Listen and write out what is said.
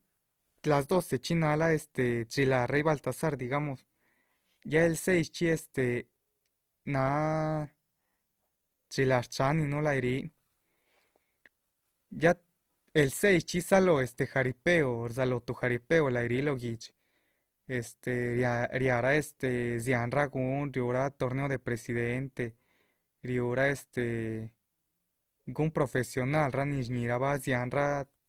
las docechxí nahala este dxí láha rey baltazar digamos ya el seischxí este náha dxí láha shcháhanin nuh láhayi rih ya el seis chxí dzalóho jaripeo, rdzalóho. jaripeo láhayih ríh lóho guihdxi este, riáha riaha este dziáhanraa gun riuhra torneo de presidentes, riúhra este gun profesional raa nin shñíhirabah dzian rah